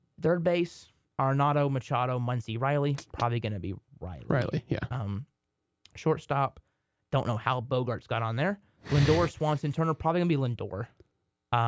Third base, Arenado, Machado, Muncy, Riley. Probably going to be Riley. Riley, yeah. Um, shortstop, don't know how Bogaerts got on there. Lindor, Swanson, Turner, probably going to be Lindor.